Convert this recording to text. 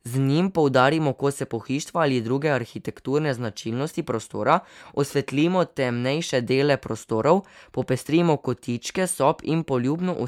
Z njim poudarimo kose pohištva ali druge arhitekturne značilnosti prostora, osvetlimo temnejše dele prostorov, popestrimo kotičke sob in poljubno